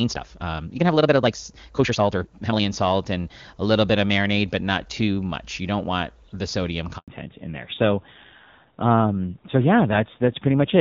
stuff. Um, you can have a little bit of like kosher salt or Himalayan salt and a little bit of marinade, but not too much. You don't want the sodium content in there. So um, so yeah, that's that's pretty much